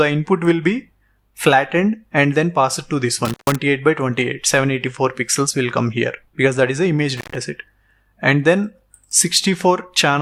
the input will be flattened and then pass it to this one 28 by 28 784 pixels will come here because that is a image dataset and then 64 channels